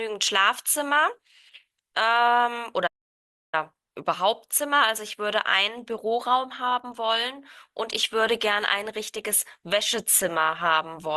genügend Schlafzimmer. Ähm, oder überhaupt Zimmer. Also ich würde einen Büroraum haben wollen und ich würde gern ein richtiges Wäschezimmer haben